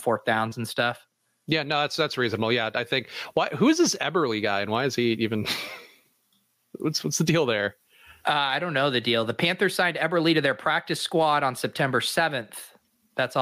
fourth downs and stuff. Yeah, no, that's that's reasonable. Yeah, I think why who is this Eberle guy and why is he even what's what's the deal there? Uh, I don't know the deal. The Panthers signed Eberle to their practice squad on September 7th. That's all